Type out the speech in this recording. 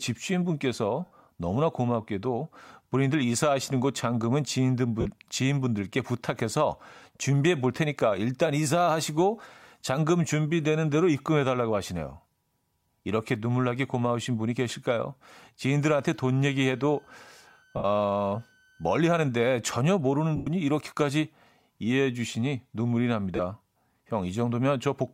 집주인분께서 너무나 고맙게도 본인들 이사하시는 곳 잔금은 지인들, 지인분들께 부탁해서 준비해 볼 테니까 일단 이사하시고 잔금 준비되는 대로 입금해 달라고 하시네요. 이렇게 눈물나게 고마우신 분이 계실까요? 지인들한테 돈 얘기해도, 어, 멀리 하는데 전혀 모르는 분이 이렇게까지 이해해 주시니 눈물이 납니다. 형, 이 정도면 저 복